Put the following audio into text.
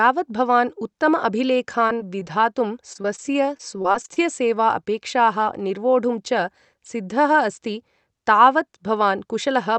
यावत् भवान् उत्तम अभिलेखान् विधातुं, स्वस्य स्वास्थ्य सेवा अपेक्षाः निर्वोढुं च सिद्धः अस्ति, तावत् भवान् कुशलः